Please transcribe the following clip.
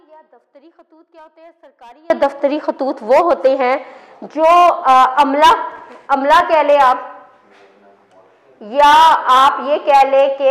या दफ्तरी खतूत वो होते हैं जो अमला अमला कह लें आप या आप ये कह लें कि